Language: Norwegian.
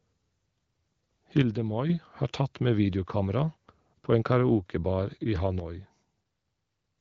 Hilde Moi har tatt med videokamera på en karaokebar i Hanoi.